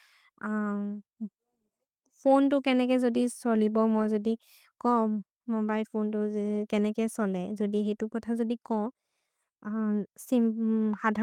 फोने तु केनेके जोदि सोलिब म जोदि चोम् मोबिले फोने तु केनेके सोले जोदि हितु। कोथ जोदि चोम् सिम्